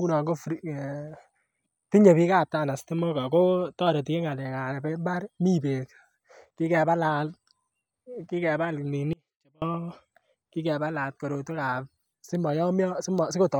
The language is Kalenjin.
ngunon ko free ee tinye biikab Tana stimok ko toreti en ngalekab imbar mii beek kikebalan kikebal nini kikebalat korotwekab simo yomyo sigotoret